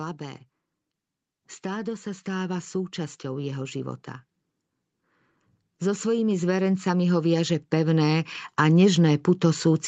slabé, stádo sa stáva súčasťou jeho života. So svojimi zverencami ho viaže pevné a nežné puto súcitnej